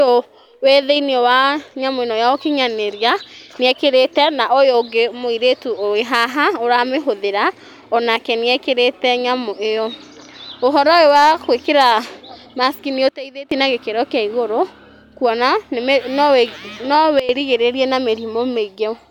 wĩ thĩiniĩ wa nyamũ ĩno ya ũkinyanĩria na ũyũ ũngĩ mũirĩtu wĩ haha ũramĩhũthĩra onake nĩ ekĩrete nyamũ ĩyo. Ũhoro ũyũ wa gwĩkĩra mask nĩ ũteithĩtie na gĩkĩro kĩa igũrũ kuona no wĩrigĩrĩrie na mĩrimũ mĩingĩ